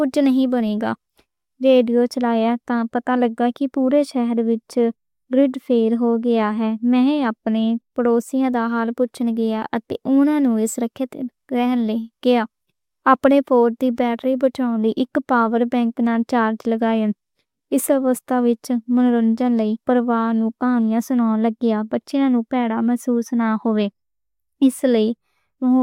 خوچ نہیں بنے گا۔ ریڈیو چلا کے پتا لایا کہ پورے شہر وچ بریک ڈاؤن ہو گیا ہے۔ میں اپنے پڑوسی دا حال پُچھن گیا۔ اتے اونہاں نوں طریقے نال کہیا کہ اپنے فون دی بیٹری بچاون لئی پاور بینک نال چارجنگ لگاؤ۔ اس اوستہ وچ منورنجن لئی فری وقت نوں اکیلا محسوس نہ ہووے۔ اس لئی ماحول